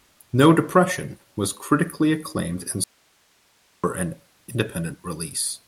"No Depression" was critically acclaimed and for an independent release.